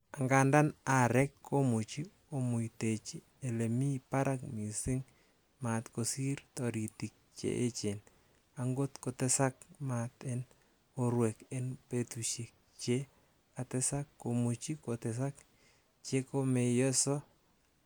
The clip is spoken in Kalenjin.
Angandan areek komuche komuitechi ele mi barak missing maat kosiir toritik che echen, angot kotesak maat en borwek en betusiek che katesak komuche kotesak che komeyoso